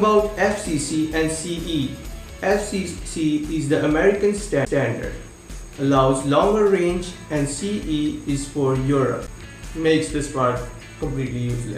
about FCC and CE, FCC is the American standard allows longer range and CE is for Europe. Makes this part completely useless.